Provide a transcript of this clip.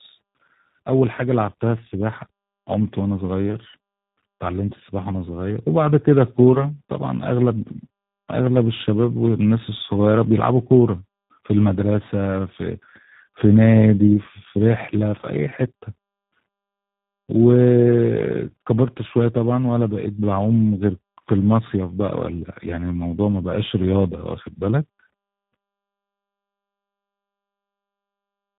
اول حاجة لعبتها السباحة عمت وانا صغير اتعلمت السباحة وانا صغير وبعد كده كورة طبعا اغلب اغلب الشباب والناس الصغيرة بيلعبوا كورة في المدرسة في في نادي في رحلة في اي حتة وكبرت شوية طبعا ولا بقيت بعوم غير في المصيف بقى ولا يعني الموضوع ما بقاش رياضة واخد بالك